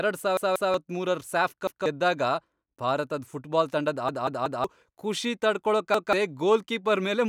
ಎರಡ್ ಸಾವರದ್ ಇಪ್ಪತಮೂರರ್ ಸ್ಯಾಫ್ ಕಪ್ ಗೆದ್ದಾಗ, ಭಾರತದ್ ಫುಟ್ಬಾಲ್ ತಂಡದ್ ಆಟಗಾರ್ರು ಖುಷಿ ತಡ್ಕೊಳಕ್ಕಾಗ್ದೇ ಗೋಲ್ಕೀಪರ್ ಮೇಲೆ